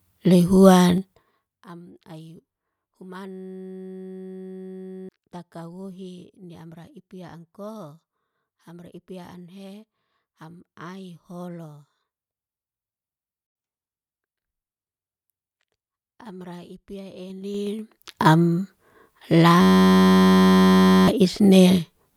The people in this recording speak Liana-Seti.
Leihuan am ai humanan takawohi ngi amra ipia ang'ko, hamre ipia anhe, ham ai holo. amra ipia enli, am lame isne